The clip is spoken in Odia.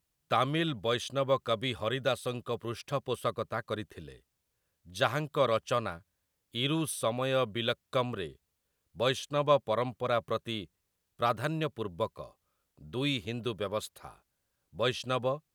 ତାମିଲ ବୈଷ୍ଣବ କବି ହରିଦାସଙ୍କ ପୃଷ୍ଠପୋଷକତା କରିଥିଲେ, ଯାହାଙ୍କ ରଚନା 'ଇରୁସମୟ ବିଲକ୍କମ'ରେ ବୈଷ୍ଣବ ପରମ୍ପରା ପ୍ରତି ପ୍ରାଧାନ୍ୟ ପୂର୍ବକ ଦୁଇ ହିନ୍ଦୁ ବ୍ୟବସ୍ଥା, ବୈଷ୍ଣବ